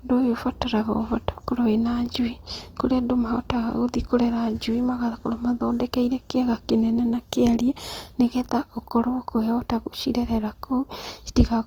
Ũndũ ũyũ ũbataraga ũhote gũkorwo wĩna njui, kũrĩa andũ mahotaga gũthiĩ kũrera njui magakorwo mathondekeire kĩaga kĩnene na kĩarie, nĩgetha ũkorwo ũkĩhota gũcirerera kũu, citigakorwo